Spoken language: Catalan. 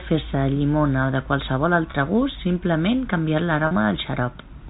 fer-se de llimona o de qualsevol altre gust, simplement canviant l'aroma del xarop.